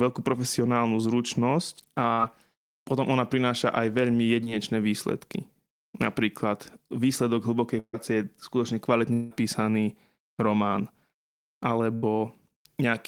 veľkú profesionálnu zručnosť a potom ona prináša aj veľmi jedinečné výsledky napríklad výsledok hlbokej práce je skutočne kvalitne napísaný román alebo